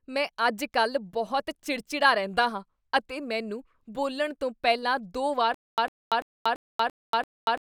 ਮੈਂ ਅੱਜ ਕੱਲ੍ਹ ਬਹੁਤ ਚਿੜਚਿੜਾ ਰਹਿੰਦਾ ਹਾਂ ਅਤੇ ਮੈਨੂੰ ਬੋਲਣ ਤੋਂ ਪਹਿਲਾਂ ਦੋ ਵਾਰ